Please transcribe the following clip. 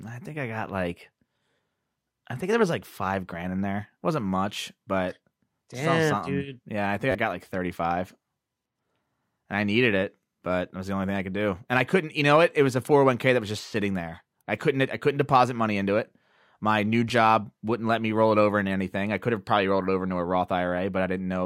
I think I got like I think there was like five grand in there. It wasn't much, but Damn, dude. Yeah, I think I got like 35. And I needed it, but it was the only thing I could do. And I couldn't, you know it, it was a 401k that was just sitting there. I couldn't I couldn't deposit money into it. My new job wouldn't let me roll it over into anything. I could have probably rolled it over into a Roth IRA, but I didn't